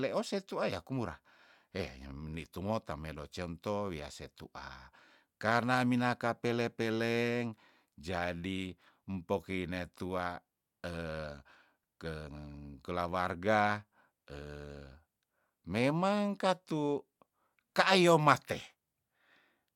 setua ya kumura heh yang memili tumo tamelo cento wia setua karna mina kapele peleng jadi mpokiy netua keng kelawarga memang katu kaayo mate